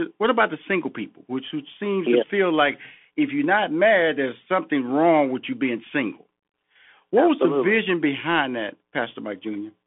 "What about the single people?" Which seems yeah. to feel like if you're not married, there's something wrong with you being single. What Absolutely. was the vision behind that, Pastor Mike Jr.?